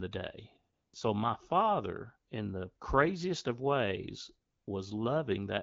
the day." So my father, in the craziest of ways, was loving that